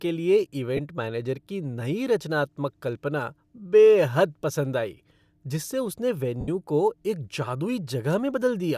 के लिए event manager की नई रचनात्मक कल्पना बेहद पसंद आई जिससे उसने वेन्यू को एक जादुई जगह में बदल दिया।